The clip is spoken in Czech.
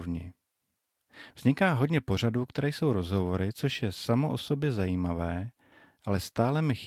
úrovni. Vzniká hodně pořadů, které jsou rozhovory, což je samo o sobě zajímavé, ale stále mi